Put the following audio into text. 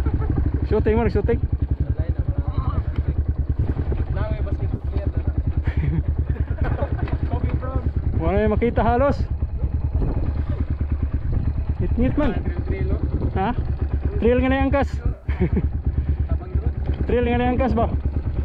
Shooting mana shooting? Wala na makita halos. Ngit-ngit man. Ha? Trail nga na yung angkas. trail nga na yung angkas ba?